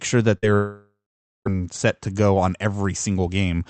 sure that they're and set to go on every single game